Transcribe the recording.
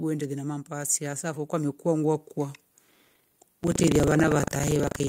wendage nampa siasa vo kwamekua nguakwa wetelia vana vate